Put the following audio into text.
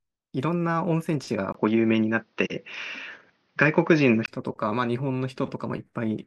いろんな温泉地がこう有名になって、外国人の人とか、まあ、日本の人とかもいっぱい、